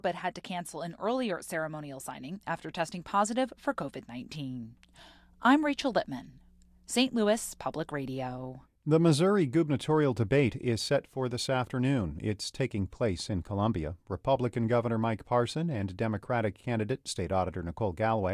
but had to cancel an earlier ceremonial signing after testing positive for COVID 19. I'm Rachel Lippman, St. Louis Public Radio. The Missouri gubernatorial debate is set for this afternoon. It's taking place in Columbia. Republican Governor Mike Parson and Democratic candidate State Auditor Nicole Galloway